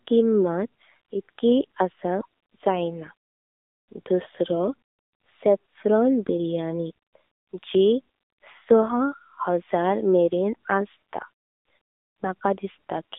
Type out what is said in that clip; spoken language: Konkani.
किंमत इतकी असंक जाणा। दुसरी केसर बिर्याणी जी सहा हजार मेरें असता मला। असा दिसता